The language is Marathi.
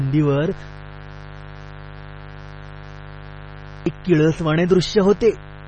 कुंडीवर एक किळसवाणे दृश्य होते.